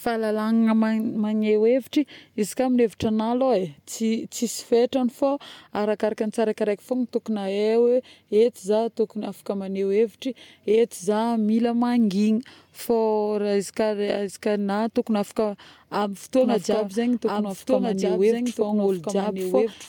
Fahalalahagna magneho hevitry izy ka ny hevitra agna lôha.ee tsisy fetragny fô arakaraka tsiraikaraiky tokony ahay hoe eto za tokony afaka megneho hevitry, eto za mila mangigny, fô resaka, resaka na tokony afaka amin'ny fotôgna jiaby zegny tokony magneho hevitry foagna, olo-jiaby fô